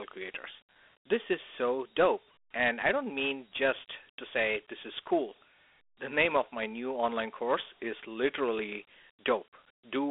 creators. This is so dope, and I don't mean just to say this is cool. The name of my new online course is literally dope. Do